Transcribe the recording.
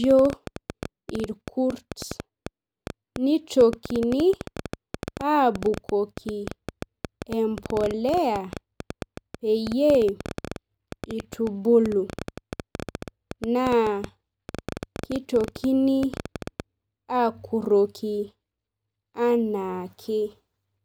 irkurt mitokini abukoki embolea peyie itubilu na kitokini akuroki anaake